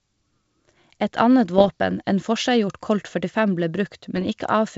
Et annet våpen, en forseggjort colt 45, ble brukt, men ikke